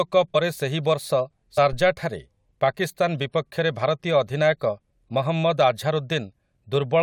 ବିଶ୍ୱକପ୍ ପରେ ସେହି ବର୍ଷ ଶାରଜାଠାରେ ପାକିସ୍ତାନ ବିପକ୍ଷରେ ଭାରତୀୟ ଅଧିନାୟକ ମହମ୍ମଦ୍ ଆଝାରୁଦ୍ଦିନ୍ ଦୁର୍ବଳ